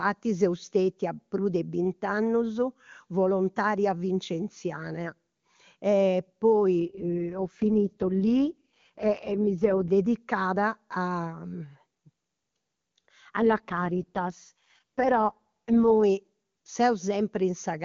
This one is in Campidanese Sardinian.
infati seu stetia prus de bint'annus volontaria vincenziana. Poi ho finito lì e mi seu dedicat a alla caritas. Però imui seu sempri in sa